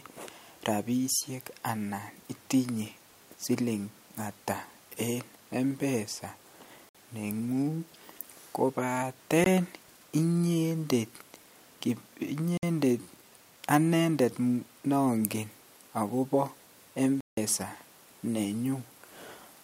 rabishek anan itinye silingata en mpesa nengung kobaten inyendet anendet nongen akobo mpesa nenyun